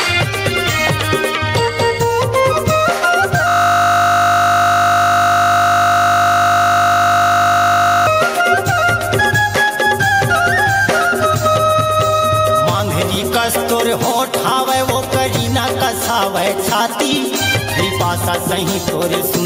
जोर होठ हावे वो करीना कसावे छाती लिबासा सही तोरे